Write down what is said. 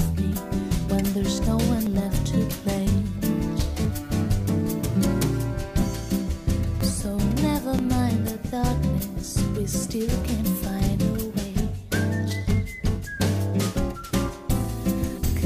me when there's no one left to So never mind the darkness, we still can find a